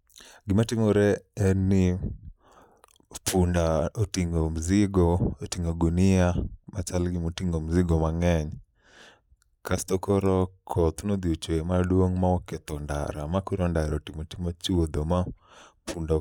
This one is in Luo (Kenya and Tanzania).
Gima timore en ni punda oting'o mzigo, oting'o gunia machalo gimoting'o mzigo mang'eny. Kasto moro koth nodhi ochwe maduong' ma oketho ndara, ma koro ndara otima tima chuodho ma punda